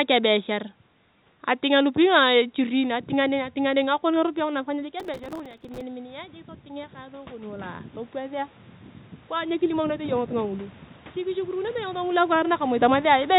ebichar. Ati ngalupui ichiriini ati nganen ati nganen ngakon ngaropiyae nguna kifanyia jik ebishra konia kiminiminia jik toting ekaas lokon ngoloa, topuasea kwani nyo kilimokinete iyong ngitunga ngulu si kichukurunete iyong ngitunga ngulu akwaar nakamoi tamasea